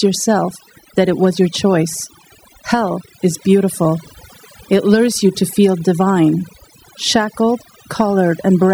yourself that it was your choice. Hell is beautiful. It lures you to feel divine, shackled, collared, and